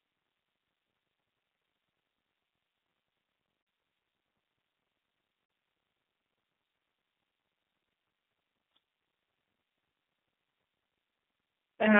Ah,